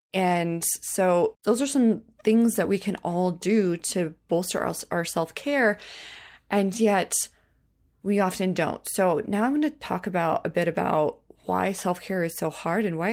And so, those are some things that we can all do to bolster our, our self care. And yet, we often don't. So, now I'm going to talk about a bit about why self care is so hard and why it